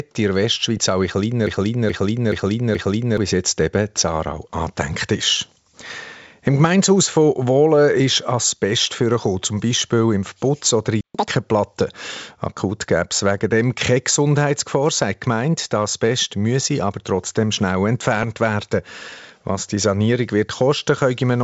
in der Westschweiz auch in kleineren wie es jetzt eben Zarau angedenkt ist. Im Gemeinshaus von Wohlen ist Asbest vorgekommen, zum Beispiel im Putz oder in Deckenplatten. Akut gäbe es wegen dem keine Gesundheitsgefahr, sagt gemeint. Das Asbest müsse aber trotzdem schnell entfernt werden. Was die Sanierung wird kosten, können wir noch